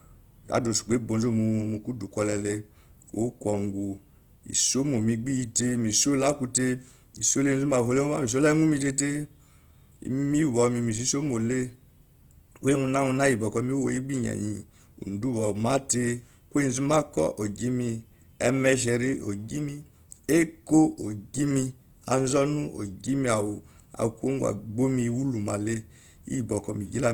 adausu kpo ebonzu mukudu kole le kowokungou isomome gba iyite akute mesola enzuba fole mo me soe me teite ime uwuba me iyi mesosomo le koyi ngonoma iyi ba me woyi gba niyiniyi udu wu boko miya matei enzubako ogime emeshiri ogime eko ogime anzonu ogi me awu aku kowon egbome iwuluma le